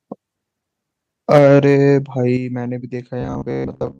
अरे भाई मैंने भी देखा यहाँ पे मतलब